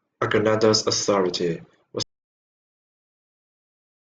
Aguinaldo's authority was